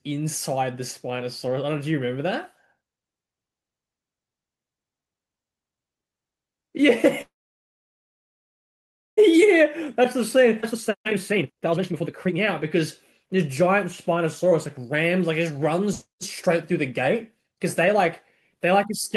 inside the Spinosaurus. I don't know, do you remember that? Yeah, yeah, that's the same, that's the same scene that I was mentioning before that creeped me out because this giant Spinosaurus like rams, like just runs straight through the gate because they like they like escape